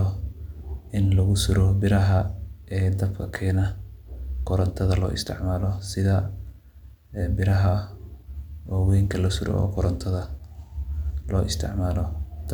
ini lagusuro biraha dabka kena korontada loo isticmalo sidhaa biraha wawenka lasuro oo korontada dabka lo isticmalo.